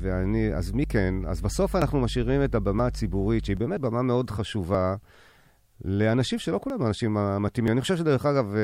ואני, אז מי כן? אז בסוף אנחנו משאירים את הבמה הציבורית, שהיא באמת במה מאוד חשובה, לאנשים שלא כולם האנשים המתאימים. אני חושב שדרך אגב, אה,